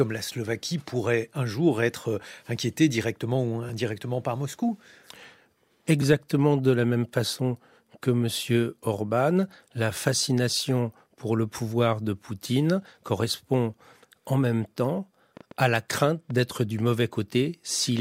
comme la Slovaquie pourrait un jour être euh, inquiété directement ou indirectement par Moscou exactement de la même façon que M. Orban, la fascination pour le pouvoir de Poutine correspond en même temps à la crainte d'être du mauvais côté s'il